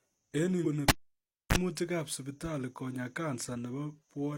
En inguni tyemutik ab sipitali konyaa kansa nebo bwonik